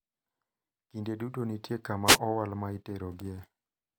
Kinde duto nitie kama owal ma iterogie.